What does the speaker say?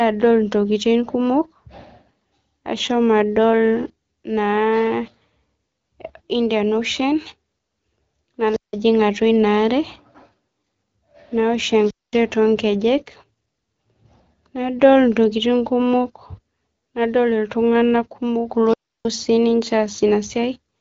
adol intokiting kumok, ashomo naa adol Indian ocean nalo ajing atua ina are ,naosh toonkejenk nadol intokiting kumok, nadol iltunganak kumok siininche aas ina siai